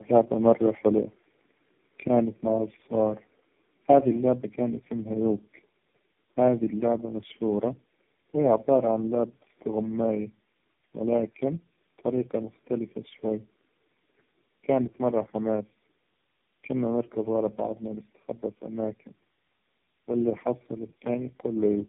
لعبة مرة حلوة كانت مع الصغار، هذي اللعبة كان اسمها يوك، هذي اللعبة مشهورة ويعبار عن لعبة استغماية، ولكن طريقة مختلفة شوي كانت مرة حماس كنا نركظ ورا بعظنا ونستخبى في أماكن وإللي يحصل الثاني يقول له يوك.